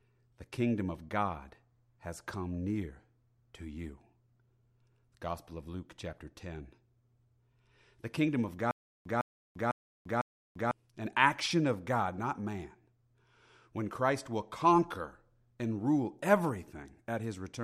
The kingdom of God has come near to you. Gospel of Luke, chapter 10. The kingdom of God an action of God, not man, when Christ will conquer and rule everything at his return.